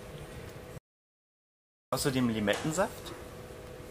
Außerdem Limettensaft.